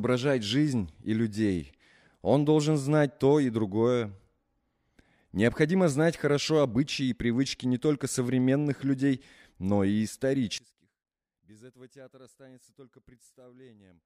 изображать жизнь и людей. Он должен знать то и другое. Необходимо знать хорошо обычаи и привычки не только современных людей, но и исторических. Без этого театр останется только представлением,